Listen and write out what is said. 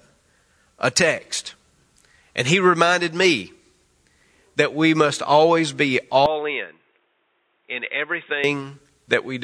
a text and he reminded me that we must always be all in in everything that we